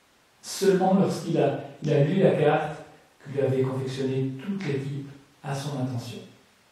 seulement lorsqu'il a, a lu la carte que lui avait confectionnée toute l'équipe à son attention.